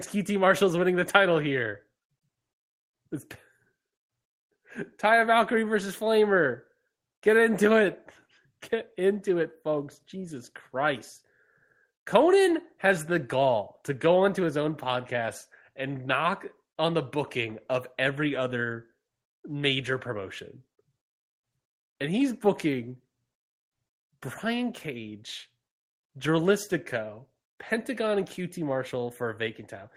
QT Marshall's winning the title here. It's Taya Valkyrie versus Flammer. Get into it. Get into it, folks. Jesus Christ. Konnan has the gall to go onto his own podcast and knock on the booking of every other major promotion. And he's booking Brian Cage, Dralistico, Pentagon, and QT Marshall for a vacant town.